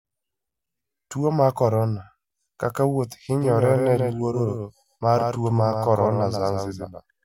tuo ma corona: kaka wuoth hinnyore ne luoro mar tuo ma corona Zanzibar